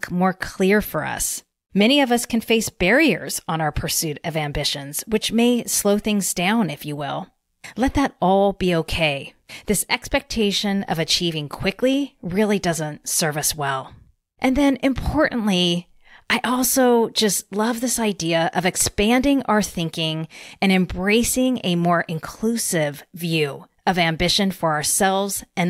more clear for us. Many of us can face barriers on our pursuit of ambitions, which may slow things down, if you will. Let that all be okay this expectation of achieving quickly really doesn't serve us well. And then importantly, I also just love this idea of expanding our thinking and embracing a more inclusive view of ambition for ourselves and